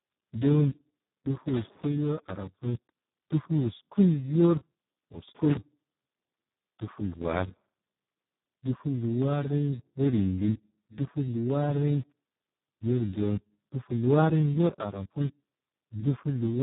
dewu n, dufu wusku n yor araku n, dufu wusku n yor wusku n, dufu luwar, dufu luwarri n yor yindi n, dufu luwarri n yor dewu n, dufu luwarri n yor araku n, dufu